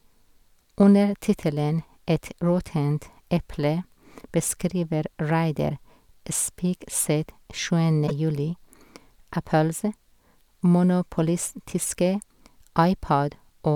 Under tittelen «Et råttent eple» beskriver Reidar Spigseth 7. juli Apples monopolistiske iPod-